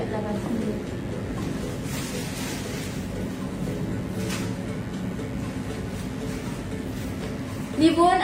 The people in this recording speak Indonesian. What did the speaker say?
89 Nih bun,